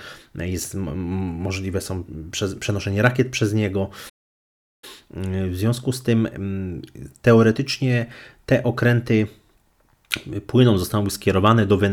e, jest, możliwe są przez, przenoszenie rakiet przez niego. E, w związku z tym teoretycznie te okręty płyną, zostały skierowane do